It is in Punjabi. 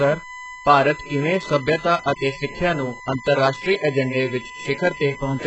ਸਰ, ਭਾਰਤ ਕਿਵੇਂ ਸੱਭਿਅਤਾ ਅਤੇ ਸਿੱਖਿਆ ਨੂੰ ਅੰਤਰਰਾਸ਼ਟਰੀ ਏਜੰਡੇ ਵਿੱਚ ਸ਼ਿਖ਼ਰ ਤੇ ਪਹੁੰਚਾਉਣਾ